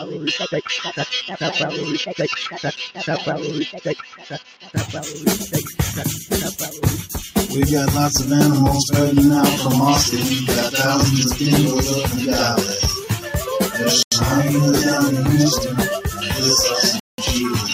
of animals spreading out from Austin. Got thousands of things